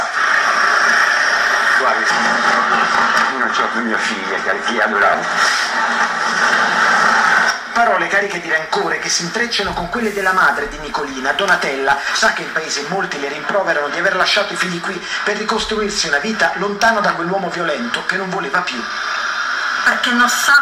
Guarda, non c'ho più mia figlia, che è adorata parole cariche di rancore che si intrecciano con quelle della madre di Nicolina, Donatella, sa che in paese molti le rimproverano di aver lasciato i figli qui per ricostruirsi una vita lontano da quell'uomo violento che non voleva più. Perché non sanno